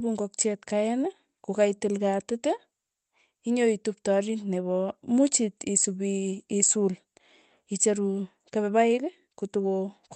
ingokchie kei kaeen, kokaitil katit, inyo ituote orit nea, imuuch ii- isupi isuul, icheru kepepaik, kotoko